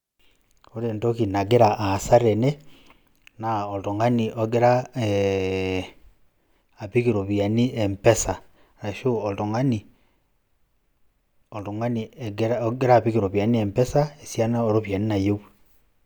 Ore entoki nagira aasa tene naa oltung'ani ogira ee apik iropiani m-pesa, arashu oltung'ani egira ogira apik iropiani mpesa esiana o ropiani naayeu.